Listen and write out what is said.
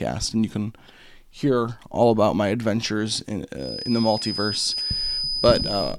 podcast, and you can hear all about my adventures in uh, in the multiverse. But uh,